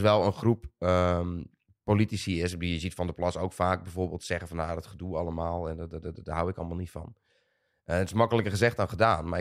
wel een groep ehm, politici is. die Je ziet Van de Plas ook vaak bijvoorbeeld zeggen van nou, dat gedoe allemaal. En daar hou ik allemaal niet van. Eh, het is makkelijker gezegd dan gedaan, maar